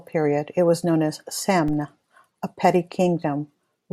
period it was known as Semne, a petty-kingdom